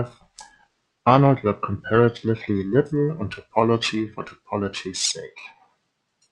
Arnold worked comparatively little on topology for topology's sake.